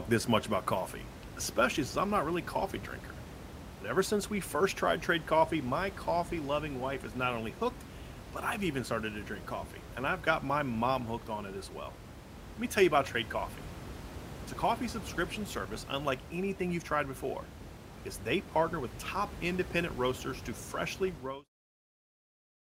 this much about coffee, especially since I'm not really a coffee drinker. But ever since we first tried Trade Coffee, my coffee loving wife is not only hooked, but I've even started to drink coffee, and I've got my mom hooked on it as well. Let me tell you about Trade Coffee. It's a coffee subscription service unlike anything you've tried before because they partner with top independent roasters to freshly roast and send the best coffees